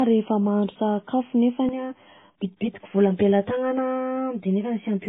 rehefa mahandro sakafo nefany an, bitibitika vola am-pelantanana an, Nefany sy hampiova